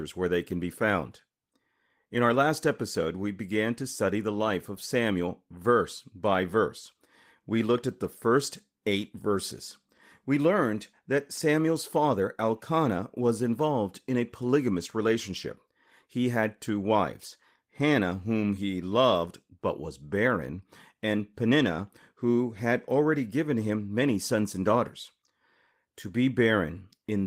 where they can be found. In our last episode, we began to study the life of Samuel verse by verse. We looked at the first eight verses. We learned that Samuel's father, Elkanah, was involved in a polygamous relationship. He had two wives, Hannah, whom he loved but was barren, and Peninnah, who had already given him many sons and daughters. To be barren in